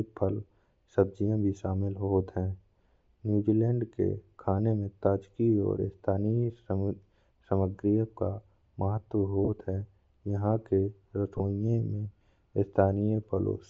फल सब्जियां भी शामिल होत है। न्यूज़ीलैंड के खाने में ताजगी और स्थानिय सामग्रियों का महत्व होत है। यहां के रथोनियों में स्थानिय फल और